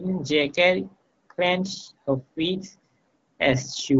jacket clenched her fists as she